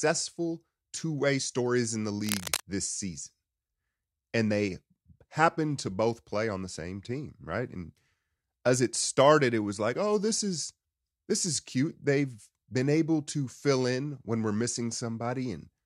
successful two way stories in the league this season. And they happened to both play on the same team, right? And as it started, it was like, oh, this is this is cute. They've been able to fill in when we're missing somebody and